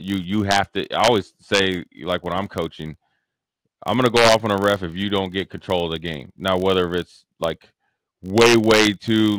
You you have to. I always say like when I'm coaching, I'm gonna go off on a ref if you don't get control of the game. Now whether it's like way way too